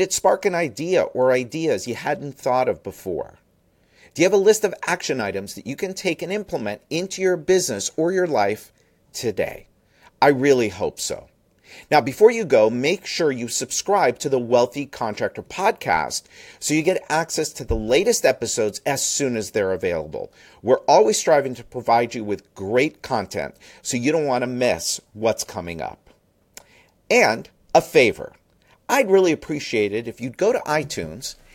it spark an idea or ideas you hadn't thought of before? Do you have a list of action items that you can take and implement into your business or your life today? I really hope so. Now, before you go, make sure you subscribe to the Wealthy Contractor podcast so you get access to the latest episodes as soon as they're available. We're always striving to provide you with great content so you don't want to miss what's coming up. And a favor I'd really appreciate it if you'd go to iTunes